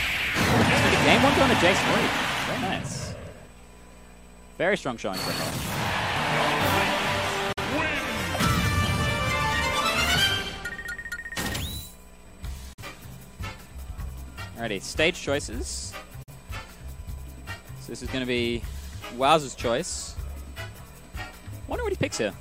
like a game one going to Jason Reed. Very nice. Very strong showing from him. Alrighty, stage choices this is going to be Wowzer's choice. wonder what he picks here,